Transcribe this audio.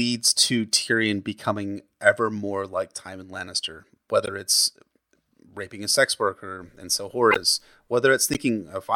leads to Tyrion becoming ever more like Tywin Lannister, whether it's raping a sex worker and Selhorys, whether it's thinking if